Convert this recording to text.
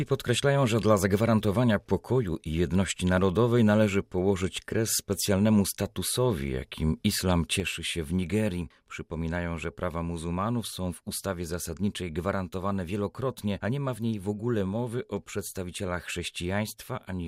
podkreślają, że dla zagwarantowania pokoju i jedności narodowej należy położyć kres specjalnemu statusowi, jakim jakim islam cieszy się w Nigerii. Przypominają, że prawa muzułmanów są w ustawie zasadniczej gwarantowane wielokrotnie, a nie ma w niej w ogóle mowy o przedstawicielach chrześcijaństwa ani